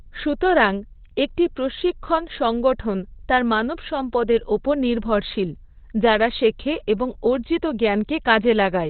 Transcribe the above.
সুতরাং; একটি প্রশিক্ষণ সংগঠন তার মানবসম্পদের ওপর নির্ভরশীল, যারা শেখে এবং অর্জিত জ্ঞানকে কাজে লাগায়।